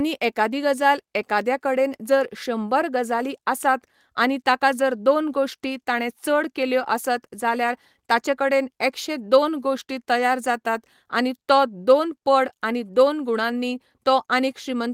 आनी एकादी गजाल एकाद्या कडेन जर शंबर गजाली आसात आनी ताका जर दोन गोश्टी ताणें चड केल्यो आसत जाल्यार ताचे कडेन एकशें दोन गोश्टी तयार जातात आनी तो दोन पड आनी दोन गुणांनी तो आनीक श्रीमंत